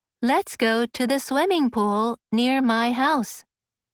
let's go to the swimming pool near my house.